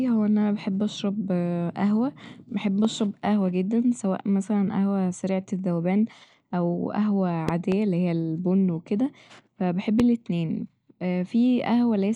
هو أنا بحب اشرب قهوة بحب اشرب قهوة جدا سواء مثلا قهوة سريعة الذوبان او قهوة عادية الل هي البن وكده فبحب الاتنين ، في القهوة الل هي